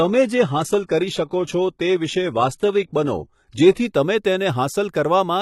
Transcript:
તમે જે હાંસલ કરી શકો છો તે વિશે વાસ્તવિક બનો જેથી તમે તેને હાંસલ કરવામાં